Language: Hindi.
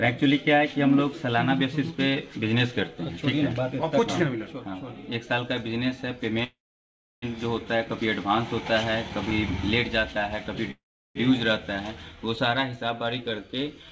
एक्चुअली क्या है कि हम लोग सालाना बेसिस पे बिजनेस करते हैं ठीक है और कुछ हाँ, एक साल का बिजनेस है पेमेंट जो होता है कभी एडवांस होता है कभी लेट जाता है कभी ड्यूज रहता है वो सारा हिसाब बारी करके